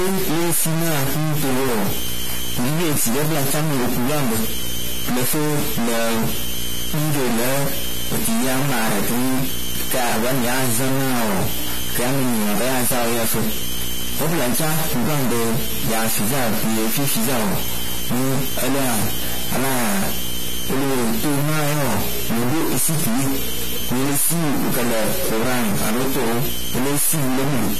pɨle sina pɨŋ to wɔɔ yɨ riretirɛ pɨla ca mɨ okuraŋbǝ pɨlǝ fɨ pɨlǝ kpii rɨ lǝ̌ oti ya maarɨ kiniŋ ka vǝnɨŋ ya zaŋ naa wɔɔ kɨyamɨnyɩŋwʊ kǝ ya zaŋwʊ yǝǝ fɨ wǝ pɨla ca kuraŋ rɨ yaa fiyisa wɔɔ pɨyefi fisa wɔɔ mɨŋ a láa o lóo to naawe wɔɔ wɨ lo ɖo esituwe melesiwu wɨkǝlǝ kʊraŋ alo tʊʊ oo elesiwulo kpɨlo